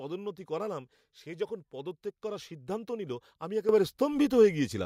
পদোন্নতি করালাম, সে যখন পদত্যাগ করার সিদ্ধান্ত নিল, আমি একেবারে স্তম্ভিত হয়ে গেছিলাম!